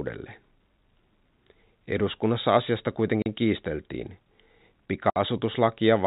uudelleen. Eduskunnassa asiasta kuitenkin kiisteltiin. Pika-asutuslakia